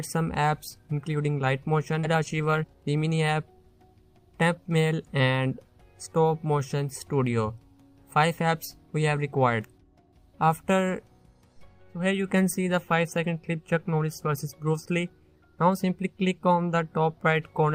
some apps including Alight Motion, Archiver, Remini app, Temp Mail and Stop Motion Studio. 5 apps we have required. After so here you can see the 5 second clip Chuck Norris versus Bruce Lee now simply click on the top right corner